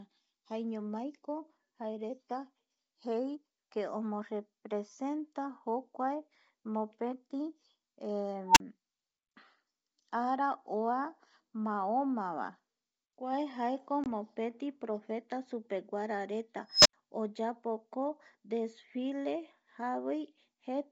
jaeñomaiko jaereta jei que omorepresenta jokuae mopeti ara oa maomavae kuae aeko mopeti profeta supeguarareta oyapoko desfile javoi jeta